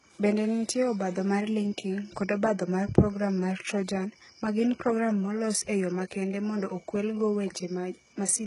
Bende nitie obadho mar linking, kod obadho mar program mar Trojan, ma gin program molos e yo makende mondo okwelgo weche mag masinde